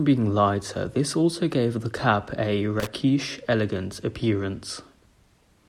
being lighter, this also gave the cap a rakish, elegant appearance.